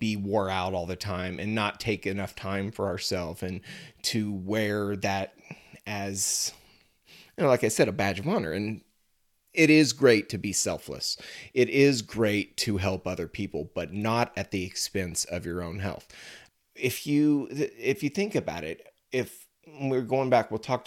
be wore out all the time and not take enough time for ourselves and to wear that as you know like i said a badge of honor and it is great to be selfless it is great to help other people but not at the expense of your own health if you if you think about it if we're going back we'll talk